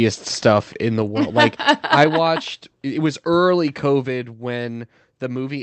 stuff in the world. Like I watched it was early COVID when the movie